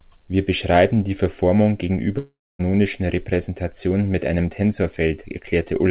Wir beschreiben die Verformung gegenüber kanonischen Repräsentation mit einem Tensorfeld, erklärte